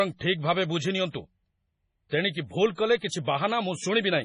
ଠିକ୍‌ଭାବେ ବୁଝିନିଅନ୍ତୁ। ତେଣିକି ଭୁଲ୍ କଲେ କିଛି ବାହାନା ମୁଁ ଶୁଣିବି ନାହିଁ।